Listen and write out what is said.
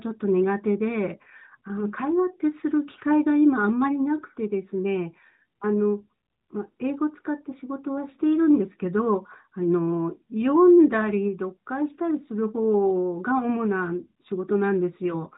ちょっと苦手で、あの、会話ってする機会が今あんまりなくてですね、あの、まあ、英語使って仕事はしているんですけど、あの、読んだり読解したりする方が主な仕事なんですよ。